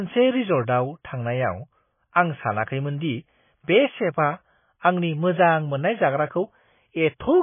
मोनसे रिसर्टआव थांनायाव आं सानाखैमोन दि बे शेफआ आंनि मोजां मोन्नाय जाग्राखौ एथ'